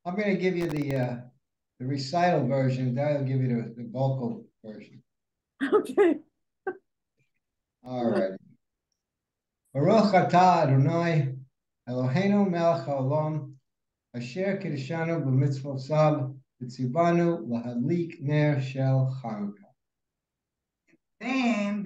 I'm going to give you the uh, the recital version. Dahlia will give you the, the vocal version. Okay. All right. Baruch atah Adonai Eloheinu melech haolam, asher kiddushanu b'mitzvosav, v'tzibanu lahadlik ner shel Chanukah. Then